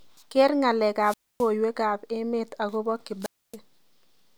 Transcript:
Keer ngalekab logoywekab emet agoba kibaki